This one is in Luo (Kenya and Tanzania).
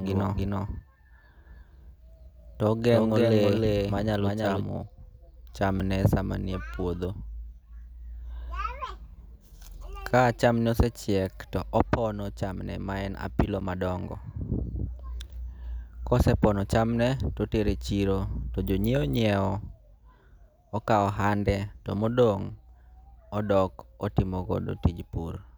dongruok gi no. Togeng'o lee manyalo chamo chamne sama nie puodho. Ka chamne osechiek to opono chamne ma en apilo madongo. Kosepono chamne totero e chiro, to jonyiewo nyiewo. Okawo ohande to modong' odok otimo godo tij pur.